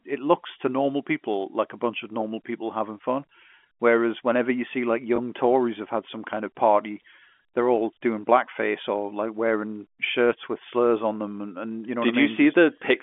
it looks to normal people like a bunch of normal people having fun. Whereas whenever you see like young Tories have had some kind of party, they're all doing blackface or like wearing shirts with slurs on them, and, and you know. Did I mean? you see the pictures